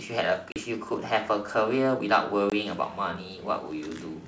if you have if you have a career without worrying about the money what would you do